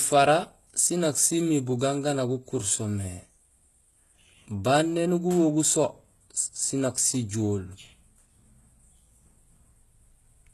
Sifara siin nak simiir bugaan ganja gukuur so mé. Baan néni guwoguul so sén nak sijool.